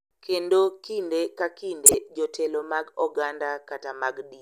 Kendo kinde ka kinde jotelo mag oganda kata mag din.